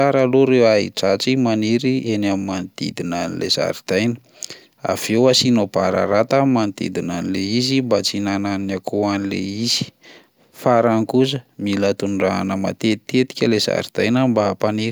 tsara aloha ireo ahi-dratsy maniry eny amin'ny manodidina an'ilay zaridaina, avy eo asianao bararata manodidina an'ilay izy mba tsy hihinanan'ny akoho an'ilay izy; farany kosa mila tondrahana matetitetika lay zaridaina mba hampaniry